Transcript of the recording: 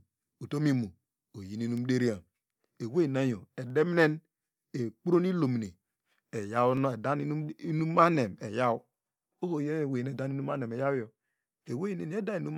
utomino oyin inumdenam eway ngo wsemu ekpo ilomonine eyaw edan inurr mahine iyaw ohoyo nu ewena eda yaw yo eweni edainumahine